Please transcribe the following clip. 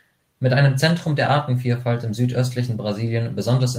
Mit einem Zentrum der Artenvielfalt im südöstlichen Brasilien, besonders